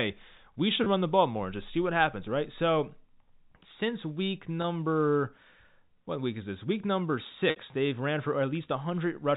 "Hey, we should run the ball more and just see what happens." Right. So since week number what week is this? Week number six. They've ran for at least 100 rushing